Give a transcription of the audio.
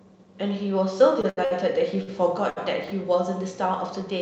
and he was so delighted that he forgot that he wasn't the star of the